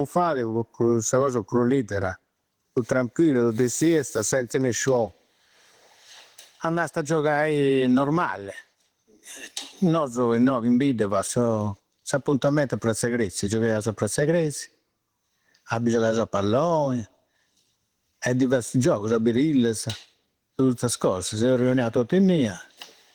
faidi fu prus. Sa cosa fu pru libera, pru tranquilla. Bessiasta seenze neusciuo. Andasta a giogai normalle. Nosu, innoga, in biddua fuau su. S'appuntamentu in prazza e chresia, giogaiausu a prazza e cresia. A ba giogai a palloi, e diversu giogusu. A birrillasa, custas cosasa. Se renuiausu tottu innia